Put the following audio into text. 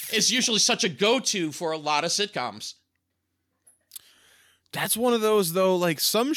is usually such a go-to for a lot of sitcoms. That's one of those though. Like some